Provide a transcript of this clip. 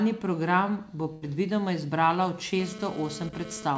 program bo predvidoma izbrala od šest do osem predstav.